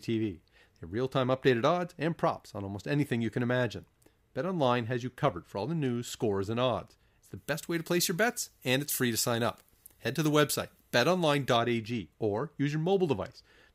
TV. They have real-time updated odds and props on almost anything you can imagine. Bet online has you covered for all the news, scores, and odds the best way to place your bets, and it's free to sign up. Head to the website betonline.ag or use your mobile device